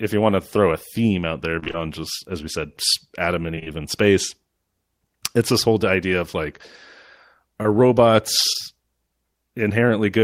if you want to throw a theme out there beyond just as we said, Adam and Eve in space. It's this whole idea of like, are robots inherently good,